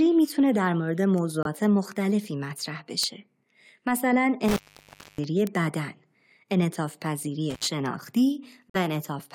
میتونه در مورد موضوعات مختلفی مطرح بشه. مثلا پذیری بدن، انعطاف پذیری شناختی انعطاف